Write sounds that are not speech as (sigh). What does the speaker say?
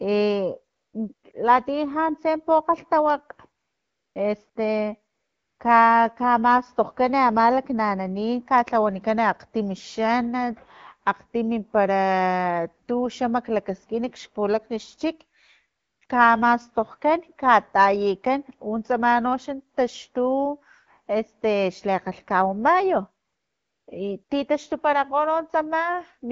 (hesitation) latiya lhantse pokgalhtawakg (hesitation) ka- ka mastokgkan ama laknananin i katlawanikan akgtimi xanat akgtimi para tuxa maklakaskini xpulakni xchik kamastokgkan katayikan untsamanoxa taxtu (hesitation) xle kgalhkau mayo, ititaxtuparakgo xa tsama